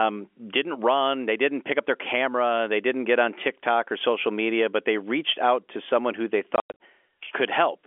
um, didn't run, they didn't pick up their camera, they didn't get on TikTok or social media, but they reached out to someone who they thought could help.